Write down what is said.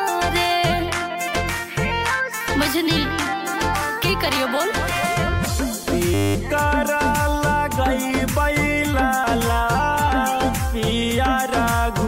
समझ नहीं की करियो बोल करा